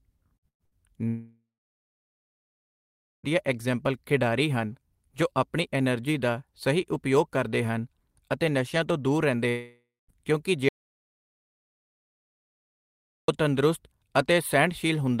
ਵਧੀਆ ਐਗਜ਼ਾਂਪਲ ਖਿਡਾਰੀ ਹਨ, ਜੋ ਆਪਣੀ ਅਨਰਜ਼ੀ ਦਾ ਸਹੀ ਉਪਯੋਗ ਕਰਦੇ ਹਨ ਅਤੇ ਨਸ਼ਿਆਂ ਤੋਂ ਦੂਰ ਰਹਿਦੇ ਕਿਉਂਕਿ ਉਹ ਤੰਦਰੁਸਤ ਅਤੇ ਸਹਿਣਸੀਲ ਹੁੰਦਾ